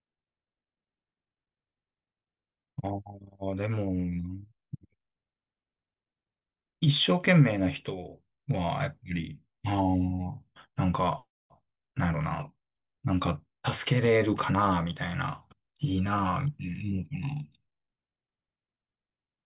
ああ、でも、一生懸命な人は、やっぱり、ああ、なんか、なんやろな、なんか、助けれるかな、みたいな、いいな、みたいな思うかな。